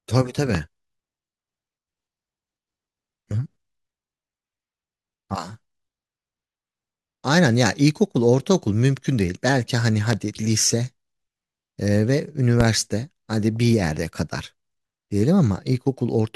tabii tabii. Hı. Aa, aynen ya ilkokul, ortaokul mümkün değil. Belki hani hadi lise e, ve üniversite hadi bir yerde kadar diyelim ama ilkokul, ortaokul